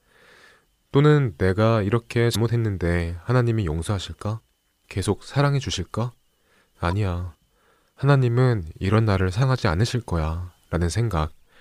또는 내가 이렇게 잘못했는데 하나님이 용서하실까? 계속 사랑해 주실까? 아니야. 하나님은 이런 나를 사랑하지 않으실 거야. 라는 생각